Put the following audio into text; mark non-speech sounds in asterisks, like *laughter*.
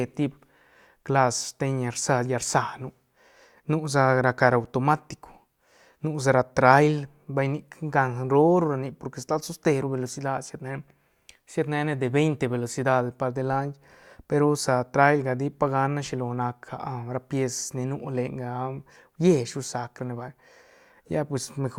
tip clas sten rsa llal rsa nu- nu sa ra car automatico nu sa ra trail vay nic ngan roo ru nic porque stal soste ru velocida siet ne siet ne ne de veint velocida par de laiñ pe ru sa traiga di pa gana shilo nac *hesitation* ra pies ni nu lenga ah uies ru sac ra ne vay lla pues mejor